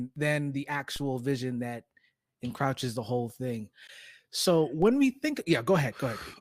then the actual vision that encroaches the whole thing so when we think yeah go ahead go ahead